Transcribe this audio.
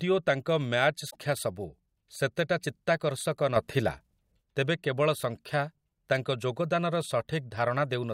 ତାଙ୍କ ମ୍ୟାଚ୍ ସଂଖ୍ୟାସବୁ ସେତେଟା ଚିତ୍ତାକର୍ଷକ ନଥିଲା, ତେବେ କେବଳ ସଂଖ୍ୟା ତାଙ୍କ ଯୋଗଦାନର ସଠିକ୍ ଧାରଣା